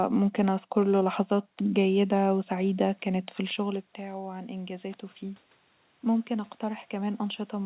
ممكن اذكرله لحظات كانت جيده وسعيده كانت في الشغل بتاعه وعن انجازاته فيه ممكن اقترح كمان انشطه